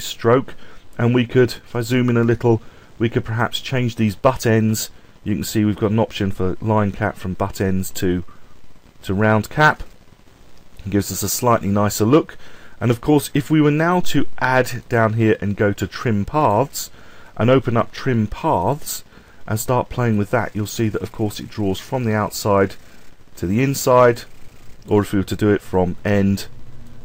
stroke and we could, if I zoom in a little, we could perhaps change these butt ends. You can see we've got an option for line cap from butt ends to, to round cap. It gives us a slightly nicer look. And of course, if we were now to add down here and go to trim paths and open up trim paths and start playing with that, you'll see that of course it draws from the outside to the inside, or if we were to do it from end